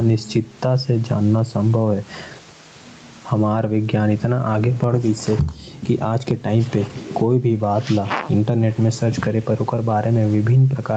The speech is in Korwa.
निश्चित संभव है। आज के टाइम में विज्ञान और इंटरनेट के माध्यम से कोई भी बात ला जान सकत ही। आज